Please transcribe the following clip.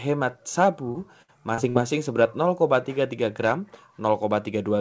hemat sabu masing-masing seberat 0,33 gram, 0,32